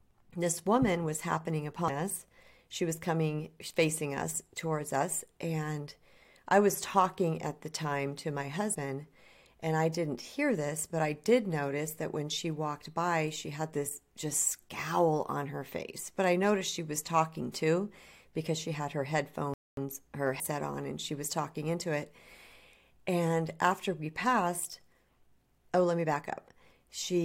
this woman was happening upon us. She was coming, facing us, towards us, and I was talking at the time to my husband and I didn't hear this, but I did notice that when she walked by, she had this just scowl on her face. But I noticed she was talking too because she had her headphones, her headset on, and she was talking into it. And after we passed, oh, let me back up. She